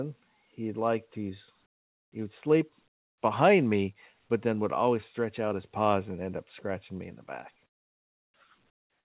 he'd like to he would sleep behind me, but then would always stretch out his paws and end up scratching me in the back.